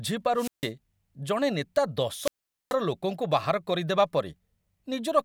ବୁଝିପାରୁନି ଜଣେ ନେତା ୧୦,୦୦୦ ଲୋକଙ୍କୁ ବାହାର କରି ଦେବା ପରେ ନିଜର